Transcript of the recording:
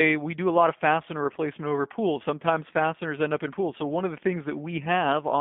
we do a lot of fastener replacement over pools. Sometimes fasteners end up in pools. So one of the things that we have on